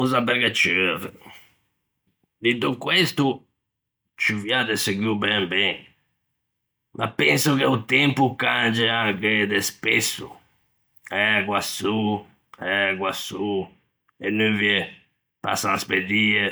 perché cueve. Dito questo, ciuvià de seguo ben ben, ma penso che o tempo o cange anche de spesso, ægua, sô, ægua, sô, e nuvie passan spedie,